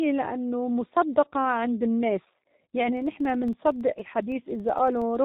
لإنّو مُصدّقة عند النّاس يعني نحن منصدّق الحديث إذا آلو